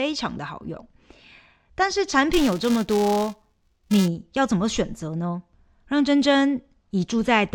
非常的好用？但是产品有这么多，你要怎么选择呢？让珍珍以住在